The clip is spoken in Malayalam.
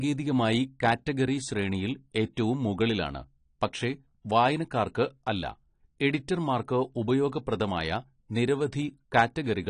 സാങ്കേതികമായി കാറ്റഗറി ശ്രേണിയിൽ ഏറ്റവും മുകളിലാണ്, പക്ഷേ വായനക്കാർക്ക് അല്ല, എഡിറ്റർമാർക്ക് ഉപയോഗപ്രദമായ നിരവധി കാറ്റഗറികൾ